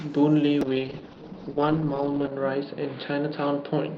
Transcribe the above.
Boon Lay Way one Moulmein Rise and Chinatown Point